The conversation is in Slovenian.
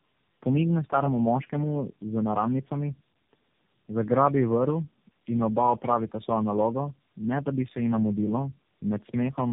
Pomigne staremu moškemu z naramnicami, zagrabi vrv in oba opravita svojo nalogo, ne da bi se jima mudilo, med smehom